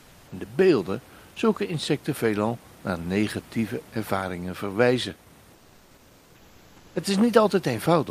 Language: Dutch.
in de beelden, zulke insecten veelal naar negatieve ervaringen verwijzen. Het is niet altijd eenvoudig